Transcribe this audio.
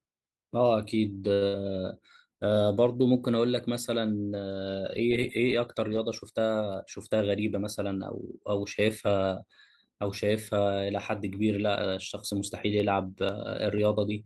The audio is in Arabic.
اه اكيد آه آه برضو ممكن اقول لك مثلا آه ايه ايه اكتر رياضة شفتها شفتها غريبة مثلا او او شايفها او شايفها الى حد كبير لا الشخص مستحيل يلعب آه الرياضة دي